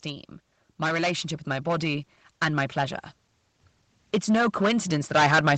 esteem, my relationship with my body, and my pleasure. It's no coincidence that I had my first